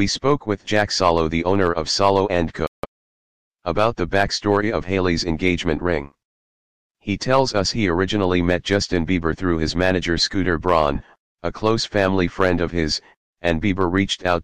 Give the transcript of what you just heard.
We spoke with Jack Solow the owner of Solow & Co. about the backstory of Hailey's engagement ring. He tells us he originally met Justin Bieber through his manager Scooter Braun, a close family friend of his, and Bieber reached out